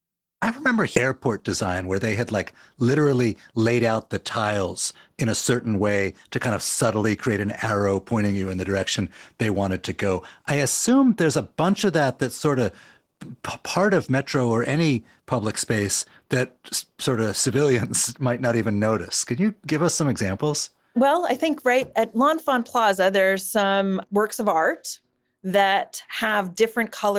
remember airport design where they had like literally laid out the tiles in a certain way to kind of subtly create an arrow pointing you in the direction they wanted to go. I assume there's a bunch of that that's sort of p- part of metro or any public space that s- sort of civilians might not even notice. Can you give us some examples? Well, I think right at L'Enfant Plaza, there's some works of art that have different colored